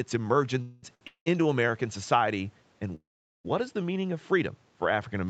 its emergence into American society? And what is the meaning of freedom for African